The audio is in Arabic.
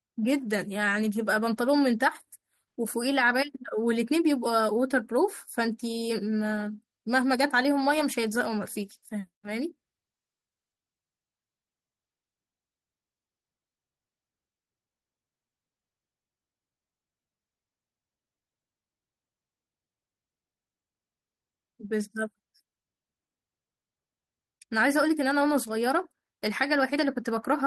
جدا يعني بيبقى بنطلون من تحت وفوقيه العباية والاتنين بيبقوا ووتر بروف فانتي م- مهما جت عليهم مية مش هيتزقوا فيكي فاهماني بالظبط انا عايزه اقولك ان انا وانا صغيره الحاجه الوحيده اللي كنت بكرهها